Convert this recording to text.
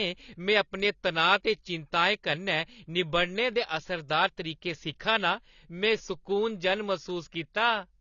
राहें में अपने तनाऽ ते चिंत्ताएं कन्नै निब्बड़ने दे असरदार तरीके सिक्खा नां, में सकून जन मसूस कीता।